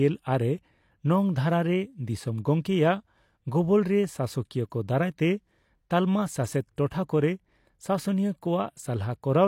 ᱟᱨᱮ ᱱᱚᱝ ᱫᱷᱟᱨᱟ ᱨᱮ ᱫᱤᱥᱚᱢ ᱜᱚᱢᱠᱮᱭᱟᱜ ᱜᱚᱵᱚᱞ ᱨᱮ ᱥᱟᱥᱚᱠᱤᱭᱟᱹ ᱠᱚ ᱫᱟᱨᱟᱭ ᱛᱮ ᱛᱟᱞᱢᱟ ᱥᱟᱥᱮᱛ ᱴᱚᱴᱷᱟ ᱠᱚᱨᱮ ᱥᱟᱥᱚᱱᱤᱭᱟᱹ ᱠᱚᱣᱟᱜ ᱥᱟᱞᱦᱟ ᱠᱚᱨᱟᱣ